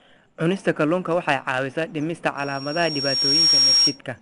Cunista kalluunka waxa ay caawisaa dhimista calaamadaha dhibaatooyinka dheefshiidka.